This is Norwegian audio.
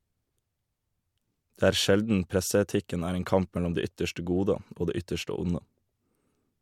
Det er sjelden presseetikken er en kamp mellom det ytterste gode og det ytterste onde.